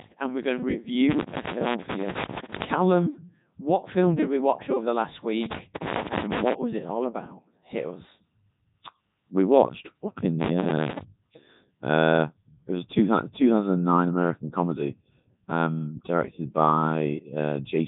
and we're going to review a film for you. Callum, what film did we watch over the last week, and what was it all about? Hit us. We watched Up in the Air. Uh, it was a 2009 American comedy um, directed by uh, Jason